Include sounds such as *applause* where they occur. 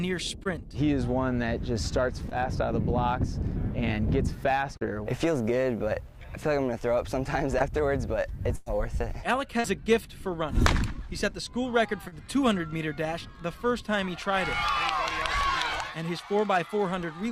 near sprint. He is one that just starts fast out of the blocks and gets faster. It feels good, but I feel like I'm gonna throw up sometimes *laughs* afterwards, but it's all worth it. Alec has a gift for running. He set the school record for the 200 meter dash the first time he tried it. And his 4x400